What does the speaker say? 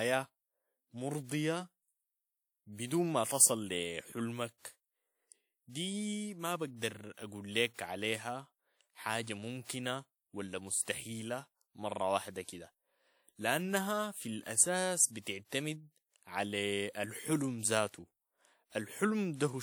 حياة مرضية، بدون ما تصل لحلمك، دي ما بقدر اقول ليك عليها حاجة ممكنة ولا مستحيلة مرة واحدة كده، لانها في الاساس بتعتمد على الحلم ذاته، الحلم ده هو